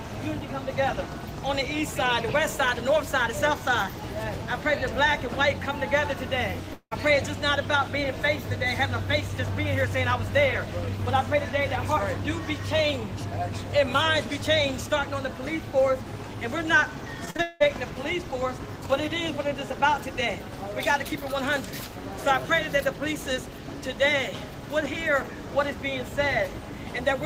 Unity come together. On the east side, the west side, the north side, the south side. I pray that black and white come together today. I pray it's just not about being faced today, having a face just being here saying I was there. But I pray today that hearts do be changed and minds be changed, starting on the police force. And we're not segregating the police force, but it is what it is about today. We got to keep it 100. So I pray that the police is today would hear what is being said and that we're